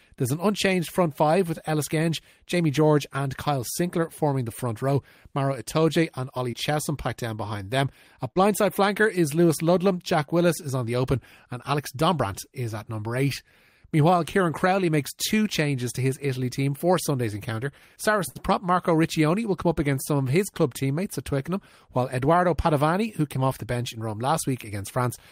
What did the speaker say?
There's an unchanged front five with Ellis Genge, Jamie George, and Kyle Sinckler forming the front row. Maro Itoje and Ollie Chessum packed down behind them. A blindside flanker is Lewis Ludlam. Jack Willis is on the open, and Alex Dombrandt is at number eight. Meanwhile, Kieran Crowley makes two changes to his Italy team for Sunday's encounter. Saracens prop Marco Riccioni will come up against some of his club teammates at Twickenham, while Edoardo Padovani, who came off the bench in Rome last week against France,